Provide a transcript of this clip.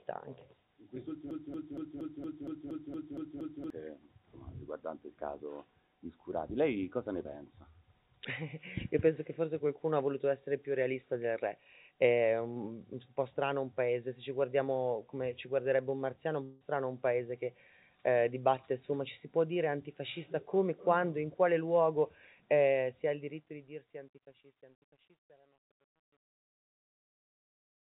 città anche. In quest'ultima anche insomma, riguardante il caso di Scurati. Lei cosa ne pensa? Io penso che forse qualcuno ha voluto essere più realista del re. È un, po' strano un paese, se ci guardiamo come ci guarderebbe un marziano, un strano un paese che eh, dibatte su ma ci si può dire antifascista come, quando, in quale luogo eh, si ha il diritto di dirsi antifascisti, antifascista è la nostra Repubblica, antifascisti dovremmo essere tutte